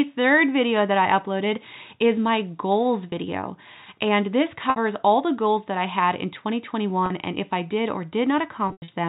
third video that I uploaded is my goals video. And this covers all the goals that I had in 2021 and if I did or did not accomplish them,